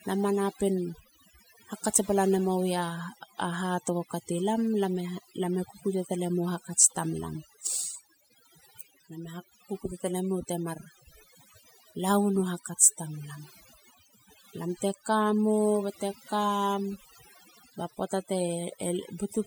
lam manapin hakats bala nemowi a ha tego kati lam. lam e kukute talemo hhakats tamlam. lam e kukute talemo temar lawa ni hakats i tamlam. lam te kamou ba te kam. ba poata te e butu